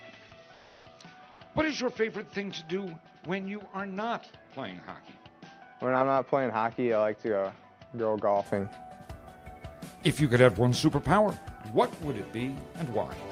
What is your favorite thing to do when you are not playing hockey? When I'm not playing hockey, I like to go golfing. If you could have one superpower, what would it be and why?